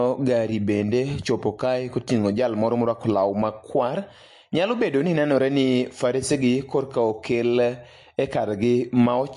gari bende kochopo kae koting'o jal moro moruako law makwar. Nyalo bedo ni farese gi korka okel kargi ma